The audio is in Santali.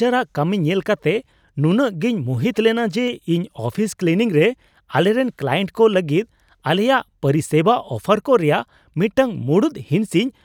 ᱠᱟᱹᱢᱤ ᱧᱮᱞ ᱠᱟᱛᱮ ᱱᱩᱱᱟᱹᱜ ᱜᱤᱧ ᱢᱩᱦᱤᱛ ᱞᱮᱱᱟ ᱡᱮ ᱤᱧ ᱚᱯᱷᱤᱥ ᱠᱞᱤᱱᱤᱝ ᱨᱮ ᱟᱞᱮᱨᱮᱱ ᱠᱠᱞᱟᱭᱮᱱᱴ ᱠᱚ ᱞᱟᱹᱜᱤᱫ ᱟᱞᱮᱭᱟᱜ ᱯᱚᱨᱤᱥᱮᱵᱟ ᱚᱯᱷᱟᱨ ᱠᱚ ᱨᱮᱭᱟᱜ ᱢᱤᱫᱴᱟᱝ ᱢᱩᱲᱩᱫ ᱦᱤᱸᱥᱤᱧ